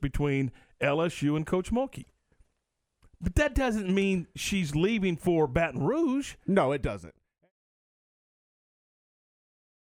between LSU and Coach Mulkey. But that doesn't mean she's leaving for Baton Rouge. No, it doesn't. And eh, to me, like eh, yesterday when we were kind of